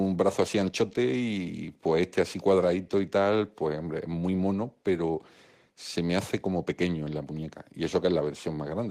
un brazo así anchote y pues este así cuadradito y tal, pues hombre, es muy mono, pero se me hace como pequeño en la muñeca. Y eso que es la versión más grande,